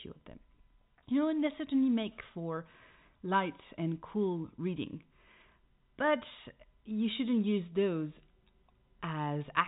few of them. You know, and they certainly make for light and cool reading. But you shouldn't use those as